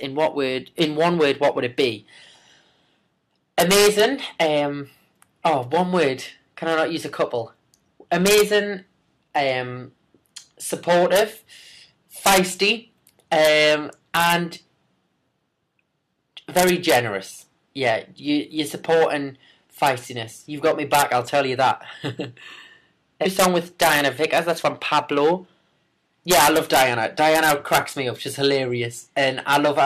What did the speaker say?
in what word in one word, what would it be? Amazing. Um, oh, one word. Can I not use a couple? Amazing. Um, supportive, feisty, um, and very generous. Yeah, you you're supporting feistiness. You've got me back. I'll tell you that. um, a song with Diana Vickers? That's from Pablo yeah, I love Diana. Diana cracks me up. She's hilarious, and I love her,